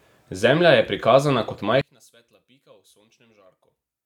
Zemlja je prikazana kot majhna svetla pika v sončnem žarku.